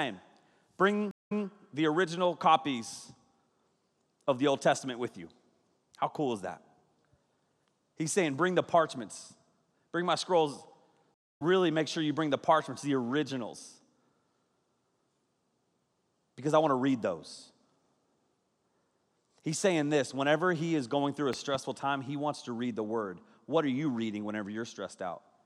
saying bring the original copies of the Old Testament with you. How cool is that? He's saying, bring the parchments, bring my scrolls, really make sure you bring the parchments, the originals, because I want to read those. He's saying this whenever he is going through a stressful time, he wants to read the word. What are you reading whenever you're stressed out?